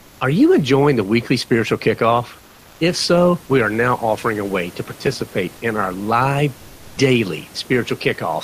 Are you enjoying the weekly spiritual kickoff? If so, we are now offering a way to participate in our live daily spiritual kickoffs